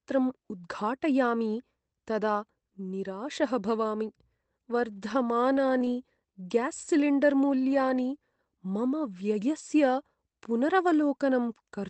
उद्घाटयामि, तदा निराशः भवामि, वर्धमानानि ग्यास्सिलिण्डर्मूल्यानि मम व्ययस्य पुनरवलोकनं